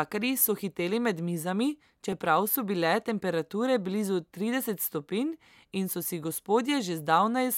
Natakarji so hiteli med mizami, čeprav so bile temperature blizu trideset stopinj in so si gospodje že zdavnaj